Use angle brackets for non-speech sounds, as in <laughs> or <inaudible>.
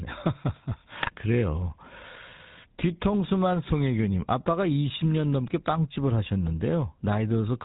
<laughs> 그래요. 뒤통수만 송혜교님, 아빠가 20년 넘게 빵집을 하셨는데요. 나이 들어서